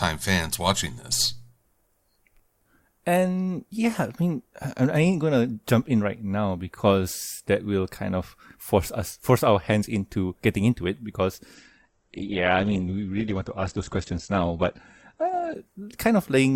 fans watching this. And yeah, I mean, I ain't gonna jump in right now because that will kind of force us, force our hands into getting into it. Because, yeah, I mean, we really want to ask those questions now, but uh, kind of laying